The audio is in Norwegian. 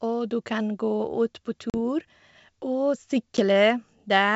Og du kan gå ut på tur og sykle der.